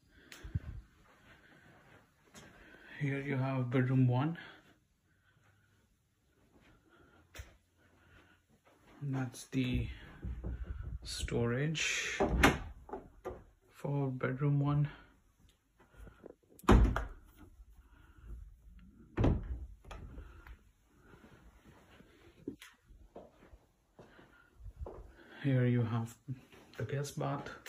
Here you have bedroom one. And that's the storage for bedroom one. here you have the gas bath